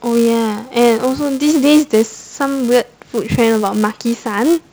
oh ya and also these days there's some weird food trend about Maki-San